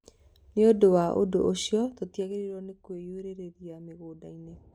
Nĩ ũndũ ũcio, tũtiagĩrĩirũo nĩ kũiyũrĩrĩria mĩgũnda-inĩ.